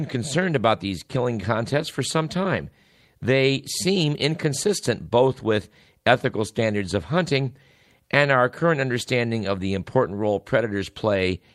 concerned about these killing contests for some time. They seem inconsistent both with ethical standards of hunting and our current understanding of the important role predators play